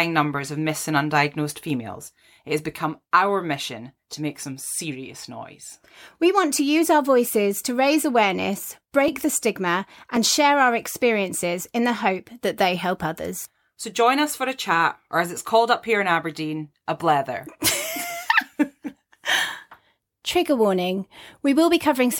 numbers of missed undiagnosed females, it has become our mission to make some serious noise. We want to use our voices to raise awareness, break the stigma, and share our experiences in the hope that they help others. So join us for a chat, or as it's called up here in Aberdeen, a blether. Trigger warning we will be covering